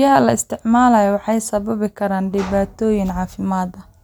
Biyaha la isticmaalo waxay sababi karaan dhibaatooyin caafimaad.